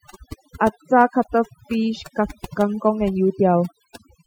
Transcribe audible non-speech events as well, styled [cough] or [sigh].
acar cuttlefish kang Kang Kong and youtiao [noise]